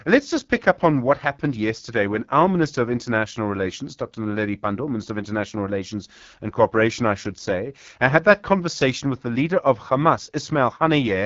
Let's just pick up on what happened yesterday when our Minister of International Relations, Dr. Naledi Pandor, Minister of International Relations and Cooperation, I should say, uh, had that conversation with the leader of Hamas, Ismail Haniyeh.